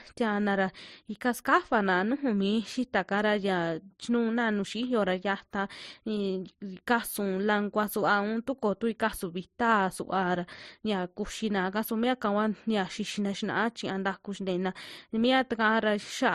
tiana ra ika sakafana nuju mi xitaka ra ya chinuna nuju xiyo ra xiata in kasu lankua suva, un tuko tui kasu vitaa suvaa ra ñia kuxinaaka su miaka kua ya xixina xina'a chiña ntaku xintena mia taka ra, xa'a